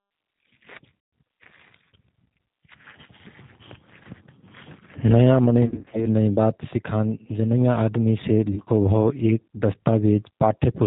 नया मनैके नई बात सिखान जनैया आदमीसे लिखो भओ एक दस्तावेज पाठ्यपुस्तक